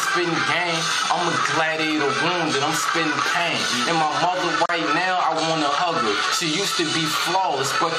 spitting game. I'm a gladiator wounded, I'm spitting pain. And my mother right now, I wanna hug her. She used to be flawless, but